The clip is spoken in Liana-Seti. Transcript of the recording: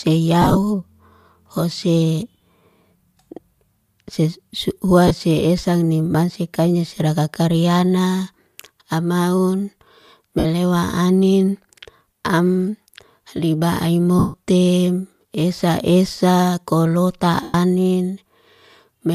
seyau'o. Hose ses su hua se esa ni masek kainyes rakak'karyana, amaun melewa anin, am liba ai motem esa esa kolota anin,